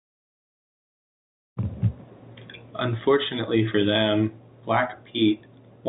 Unfortunately for them Black Pete